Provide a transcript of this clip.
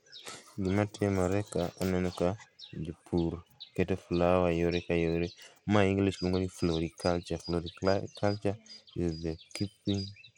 Gima timore ka, aneno ka jopur keto flower yore ka yore, ma english luongo ni floriculture. Floriculture is the keeping,